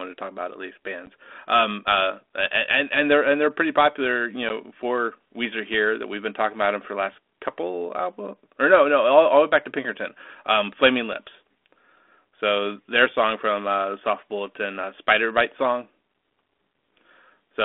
wanted to talk about at least bands. Um, uh, and and they're and they're pretty popular, you know, for Weezer here that we've been talking about them for the last couple album or no no all, all the way back to Pinkerton, um, Flaming Lips. So their song from uh, Soft Bulletin, uh, Spider Bite song so